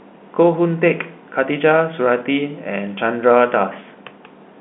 Koh Hoon Teck Khatijah Surattee and Chandra Das